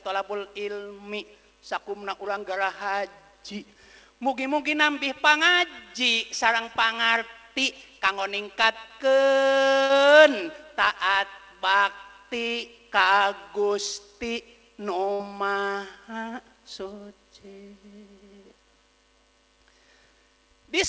tolapul ilmi sakumna uranggara Haji mugi-mugi nabi panggaji sarangpangartti kanggo ningkat ke taat Bakkti kagussti di nomah suci